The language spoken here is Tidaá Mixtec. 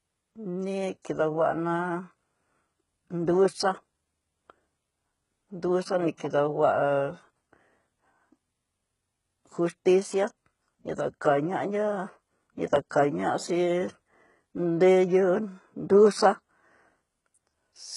Né kidanguana nduzáa duzáa ni kida ngua, justicia ni kida ká ñaña ni dá ka ñaxii nduyun duxá